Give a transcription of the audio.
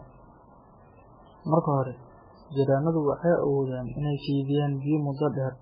Marka hore, jirrannadu waxay awoodaan inay kaydiyaan biyo muddo dheer